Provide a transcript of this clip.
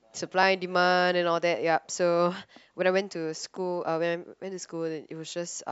supply and demand and all that yup so when I went to school when I went to school it was just